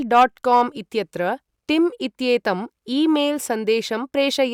hotmail.com इत्यत्र Tim इत्येतम् ई मेल्.सन्देशं प्रेषय